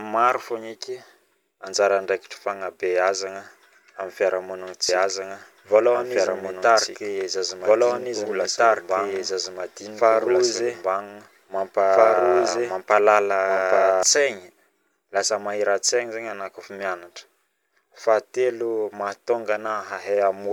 maro fao eky anjara andraikitra fagnabeazagna aminy fiaramonitsika voalohany izy mitariky zazamadiniky ho lasa olombgno faharoa mampalala tsaigny lasa mahiratsaigny fahatelo mahatonga ano hahay